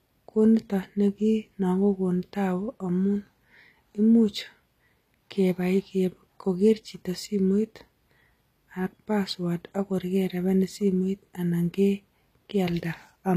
Konito ne nan kogon taabu amun imuch koger chito simoit ak password ak kor kerebenin simoit anan kealda